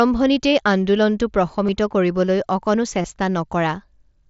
আৰম্ভণিতেই আন্দোলনটো প্ৰশমিত কৰিবলৈ অকণো চেষ্টা নকৰা